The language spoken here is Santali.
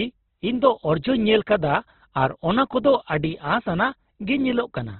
ᱤᱧ ᱫᱚ ᱚᱨᱡᱚᱧ ᱧᱮᱞᱟᱠᱟᱫᱟ ᱟᱨ ᱚᱱᱟ ᱠᱩ ᱫᱚ ᱟᱹᱰᱤ ᱟᱥᱼᱟᱱᱟᱜ ᱜᱮ ᱧᱮᱞᱚᱜ ᱠᱟᱱᱟ